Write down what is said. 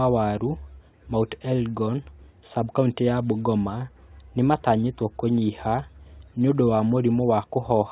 waru Mt. Elgon sab-kauntĩ ya Bungoma nimatanyitwo kũnyiha nĩundũ wa mũrimu wa kũhoha